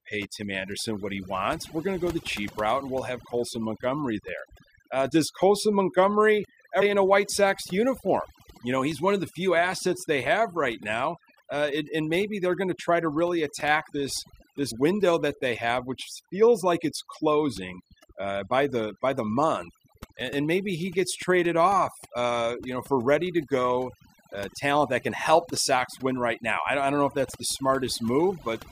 pay Tim Anderson what he wants. We're going to go the cheap route and we'll have Colson Montgomery there. Uh, does Colson Montgomery ever in a White Sox uniform? You know, he's one of the few assets they have right now. Uh, and, and, maybe they're going to try to really attack this this window that they have, which feels like it's closing uh, by the by the month and, and maybe he gets traded off, uh, you know, for ready to go uh, talent that can help the Sox win right now. I don't, I don't know if that's the smartest move, but